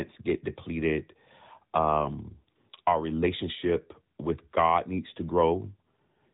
get depleted, um, our relationship with God needs to grow